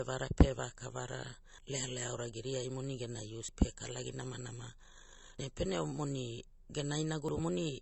alevara pe vakavara lealea aura geriai moni gena iusi pe kalagi namanama ne pene moni gea inagulu moni